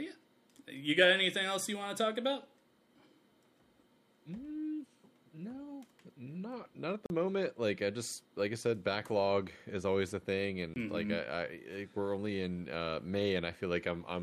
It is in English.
yeah, you got anything else you want to talk about? Mm, no, not not at the moment. Like I just like I said, backlog is always a thing, and mm-hmm. like I, I, we're only in uh, May, and I feel like I'm I'm